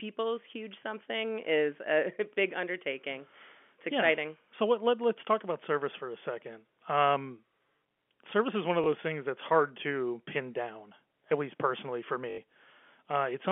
people's huge something is a big undertaking it's exciting yeah. so what, let, us talk about service for a second um, service is one of those things that's hard to pin down at least personally for me uh, it's